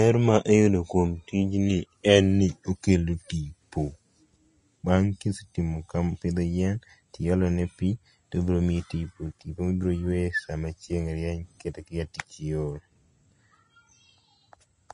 Ber ma iyudo kuom tijni en ni okelo tipo. Bang' kisetimo ka, pidho yien, tiolo ne pii ,tobiro miyi tipo. Tipo ma ibiro yweye sama chieng' rieny kata kiaye tich iol